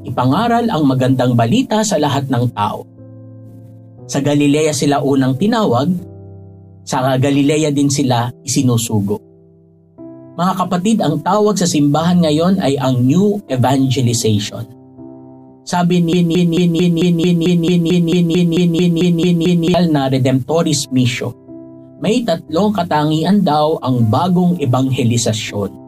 ipangaral ang magandang balita sa lahat ng tao. Sa Galilea sila unang tinawag, sa Galilea din sila isinusugo. Mga kapatid, ang tawag sa simbahan ngayon ay ang New Evangelization. Sabi ni na Redemptoris Missio, may tatlong katangian daw ang bagong ebanghelisasyon.